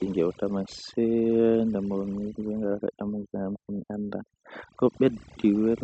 loota loota limsema awada ko ayidi kala